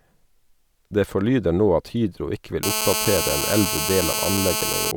Det forlyder nå at Hydro ikke vil oppdatere en eldre del av anleggene i